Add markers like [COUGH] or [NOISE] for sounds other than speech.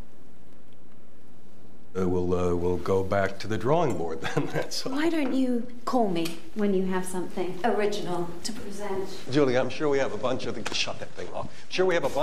Uh, we'll, uh, we'll go back to the drawing board [LAUGHS] then, that's all. Why don't you call me when you have something original to present? Julie, I'm sure we have a bunch of things. Shut that thing off. I'm sure we have a